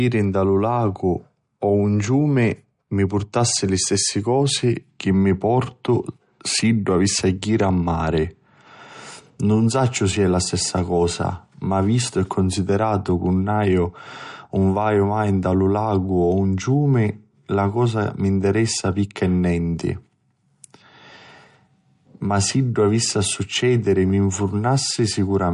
nta un lagu o un ciumi mi purtassi li stessi cosi chi mi portu siddu avissi a jiri a mari. Nun sacciu si è la stessa cosa ma vistu e considiratu chi nun vaiu mai nta un lagu o un ciumi la cosa mi ntiressa picca e nenti. Ma siddu avissi a succederi mi nfurmassi